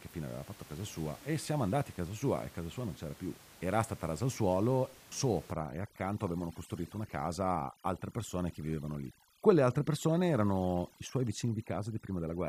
che fine aveva fatto casa sua e siamo andati a casa sua e casa sua non c'era più. Era stata rasa al suolo, sopra e accanto avevano costruito una casa altre persone che vivevano lì. Quelle altre persone erano i suoi vicini di casa di prima della